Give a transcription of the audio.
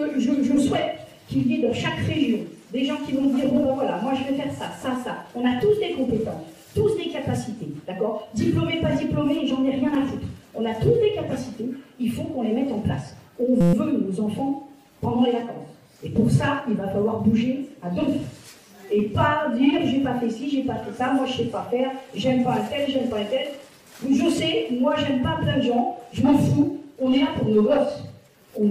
que je, souhaite qu'il y ait dans chaque région des gens qui vont dire bon ben voilà, moi je vais faire ça, ça, ça. On a tous des compétences, tous des capacités, d'accord Diplômés, pas diplômés, j'en ai rien à foutre. On a tous des capacités, il faut qu'on les mette en place. On veut nos enfants pendant les vacances. Et pour ça, il va falloir bouger à deux pas fait ci, j'ai pas fait ça, moi je sais pas faire, j'aime pas un tel, j'aime pas un tel. Je sais, moi j'aime pas plein de gens, je m'en fous, on est là pour nos gosses. On